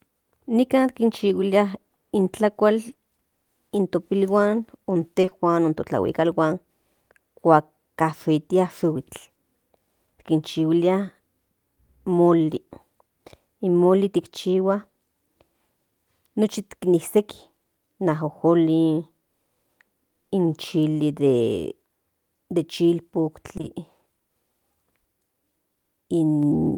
Nican kin chihuila in tlacual in tu pilhuan intehuan in tu tlaguicalhuan cuac caxitia xihuitl kin chiguilia moli in moli tic chihua nochi kini seki in ajojoli in chili de de chilpoctl in